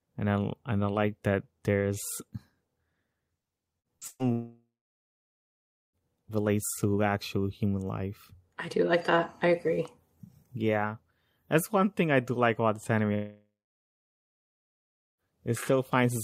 And I, and I like that there's some relates to actual human life. I do like that. I agree. Yeah. That's one thing I do like about this anime it still finds its